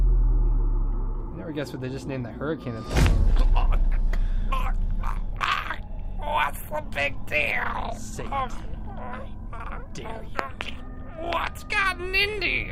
I never guess what they just named the hurricane. What's the big deal? Say it. Oh, I dare you. What's gotten into